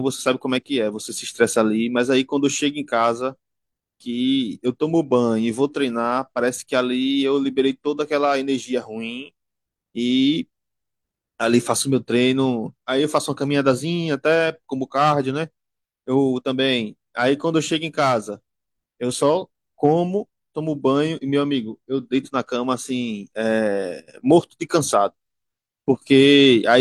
você sabe como é que é. Você se estressa ali, mas aí quando eu chego em casa que eu tomo banho e vou treinar, parece que ali eu liberei toda aquela energia ruim e ali faço meu treino. Aí eu faço uma caminhadazinha, até como cardio, né? Eu também. Aí quando eu chego em casa, eu só como, tomo banho e, meu amigo, eu deito na cama assim, é, morto de cansado. Porque aí